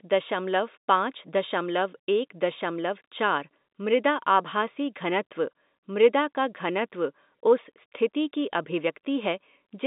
दशमलव पाँच दशमलव एक दशमलव चार, मृदा आभासी घनत्व मृदा का घनत्व उस स्थिति की अभिव्यक्ति है